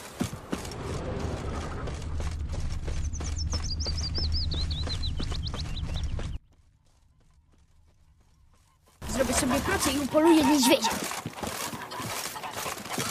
Zrobię sobie pracę i upoluję niedźwiedzia.